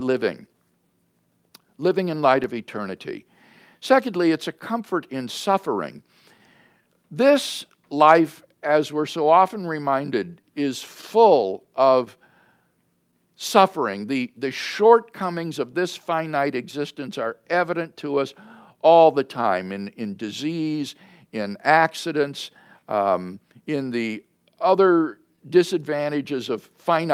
living, living in light of eternity. Secondly, it's a comfort in suffering. This life, as we're so often reminded, is full of suffering. The, the shortcomings of this finite existence are evident to us all the time in, in disease, in accidents, um, in the other disadvantages of finite